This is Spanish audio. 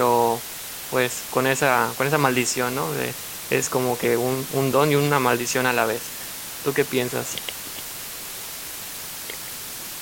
pero pues con esa, con esa maldición, ¿no? De, es como que un, un don y una maldición a la vez. ¿Tú qué piensas?